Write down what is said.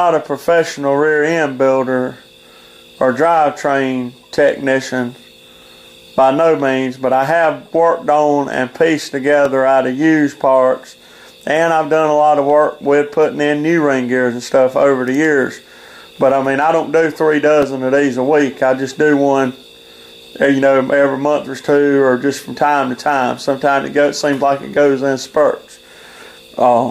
not a professional rear end builder or drivetrain technician by no means, but I have worked on and pieced together out of used parts, and I've done a lot of work with putting in new ring gears and stuff over the years. But I mean, I don't do three dozen of these a week. I just do one, eh, you know, every month or two, or just from time to time. Sometimes it goes, seems like it goes in spurts. Um,